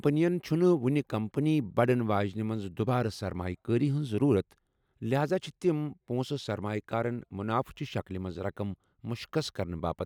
کمپنیَن چھَنہٕ وۄنہِ کمپنی بڑن واجِنہِ منز دُبارٕ سرمایہ كٲری ہنز ضروٗرت ، لہذا چھِ تِم پونٛسہٕ سرمایہِ کارَن منافعہٕ چہِ شکلہِ منٛز رقم مُشخص کرنہٕ باپتھ